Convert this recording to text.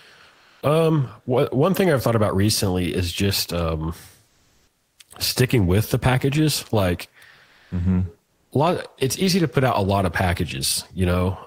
Um, wh- one thing I've thought about recently is just um, sticking with the packages, like mm-hmm. a lot, it's easy to put out a lot of packages, you know?